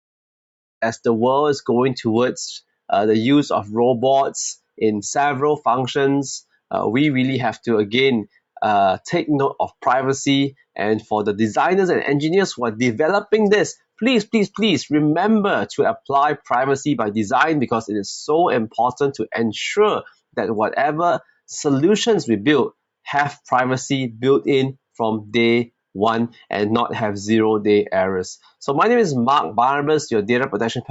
as the world is going towards uh, the use of robots in several functions, uh, we really have to again uh, take note of privacy and for the designers and engineers who are developing this, please, please, please remember to apply privacy by design because it is so important to ensure that whatever solutions we build have privacy built in from day one and not have zero day errors. So my name is Mark Barnabas, your data protection